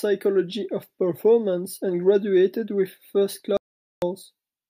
psychology of performance and graduated with first-class honors.